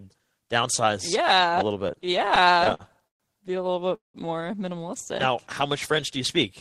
downsize. Yeah, a little bit. yeah. yeah be a little bit more minimalistic. Now, how much French do you speak?